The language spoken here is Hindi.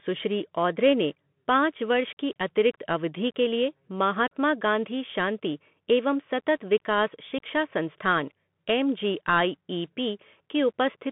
सुश्री ऑद्रे ने पाँच वर्ष की अतिरिक्त अवधि के लिए महात्मा गांधी शांति एवं सतत विकास शिक्षा संस्थान, M G I E P की उपस्थिति